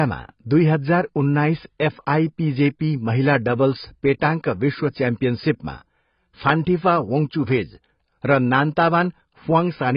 दुई हजार उन्नाइस एफआइपिजेपी महिला डबल्स पेटाङ्क विश्व च्याम्पियनसिपमा फान्टिफा वोङचुभेज र नान्तावान फुआङसानितले